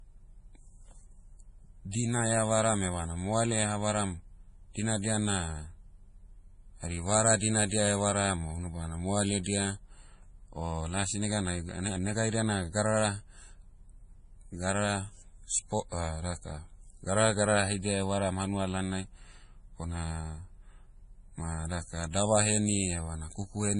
dina ea varam evana moale eha varam, dinadia na, hari vara dinadia varam o unu bana moaledia. O lasi neganai ene- nega haidia na gadara, gadara, spo- daka, gadara gadara haidia varam hanua lalonai, bona, ma daka dava heni evana kuku